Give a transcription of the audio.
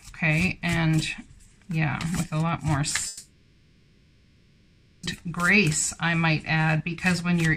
Okay, and yeah, with a lot more speed. grace, I might add, because when you're